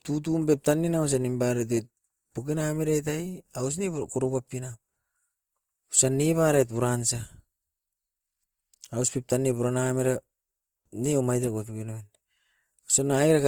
tutum pep tan ne na ausa nimparait oit pokina avere tai aus ne bokoropap pinam. Osa nibaret buran isa, aus pep tan ne buran namera niomait teko tuiran. Osenai e